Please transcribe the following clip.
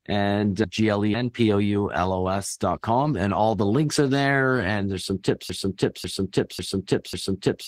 and uh, G L E N P O U L O S dot com. And all the links are there. And there's some tips